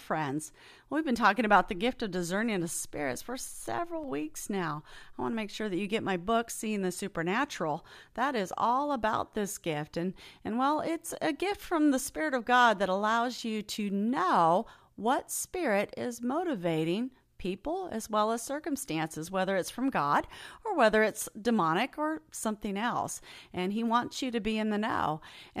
friends. We've been talking about the gift of discerning the spirits for several weeks now. I want to make sure that you get my book, Seeing the Supernatural. That is all about this gift, and and well, it's a gift from the Spirit of God that allows you to know what spirit is motivating people as well as circumstances, whether it's from God or whether it's demonic or something else. And He wants you to be in the know.